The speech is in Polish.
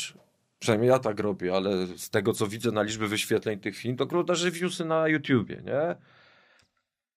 przynajmniej ja tak robię, ale z tego co widzę na liczby wyświetleń tych filmów, to oglądasz reviewsy na YouTubie, nie?